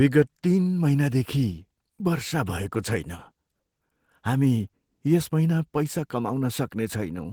विगत तिन महिनादेखि वर्षा भएको छैन। हामी यस महिना पैसा कमाउन सक्ने छैनौँ।